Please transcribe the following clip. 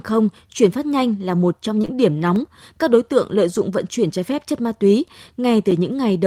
không chuyển phát nhanh là một trong những điểm nóng. Các đối tượng lợi dụng vận chuyển trái phép chất ma túy. Ngay từ những ngày đầu